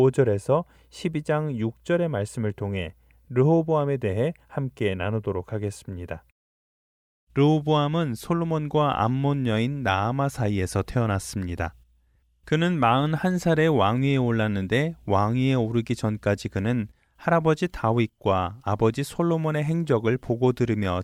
5절에서 12장 6절의 말씀을 통해 르호보암에 대해 함께 나누도록 하겠습니다. 르호보암은 솔로몬과 암몬 여인 나아마 사이에서 태어났습니다. 그는 41살에 왕위에 올랐는데 왕위에 오르기 전까지 그는 할아버지 다윗과 아버지 솔로몬의 행적을 보고 들으며